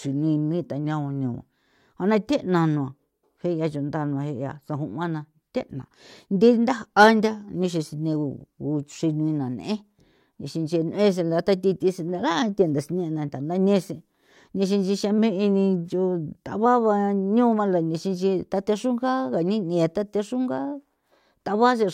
ni tañagua negua jana the'na nua je'ia chundana nua je'ia sajuana the'na nthi ntha antha nexese negu gu crhijnina n'en nixi nche nexe lata thi thi tsi ntha ga thia nda sine na tha ntha nthaniese nixi nchi tame'e ni ncho thaguaba niua la nixin nchi thate xrunga ni nie thate xrungaa thaba'a xi